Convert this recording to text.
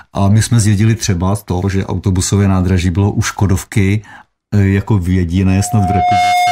A my jsme zjedili třeba to, že autobusové nádraží bylo u Škodovky E, jako v jediné snad v republice